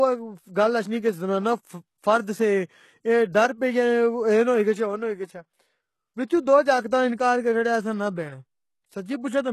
اوہا گل اشنی کے زنانہ فرد سے اے ڈر پائی سی کے اے نا ہوئی گاشیا او نا ہوئی گاشیا ، وچوں دو جاکتاں انکار کری چوڑیا آساں نا بیہڑاں اے۔ سچی پوچھو تا